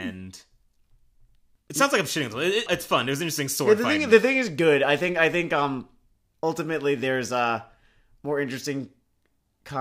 And it sounds like I'm shitting. It, it, it's fun. It was interesting sword yeah, the Thing, the thing is good. I think. I think. Um, ultimately, there's a more interesting